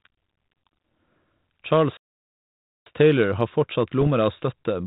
Charles Taylor har fortsatt lommer av støtte